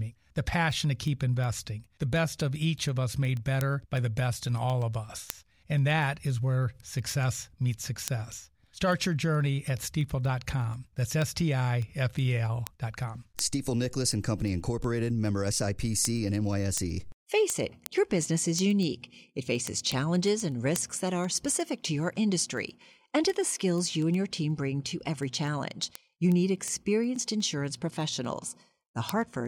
the passion to keep investing, the best of each of us made better by the best in all of us. And that is where success meets success. Start your journey at stifel.com. That's S T I F E L.com. Stifel Nicolaus and Company Incorporated, member SIPC and NYSE. Face it, your business is unique. It faces challenges and risks that are specific to your industry and to the skills you and your team bring to every challenge. You need experienced insurance professionals. The Hartford